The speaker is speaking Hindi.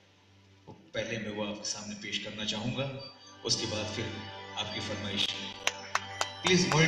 वो पहले मैं वो आपके सामने पेश करना चाहूंगा उसके बाद फिर आपकी फरमाइश प्लीज़